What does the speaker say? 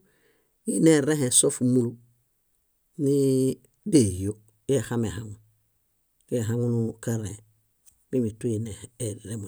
íi nerẽhe sóf múlu niii déhio iexamehaŋu, iehaŋunukarẽhe. Mímitu eremo